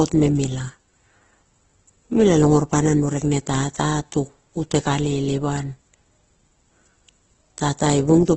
ot me mila. Mila longor pa na niurek ni tata tu uteka lilivan, tata i vung